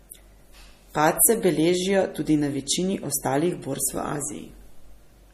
Padce beležijo tudi na večini ostalih borz v Aziji.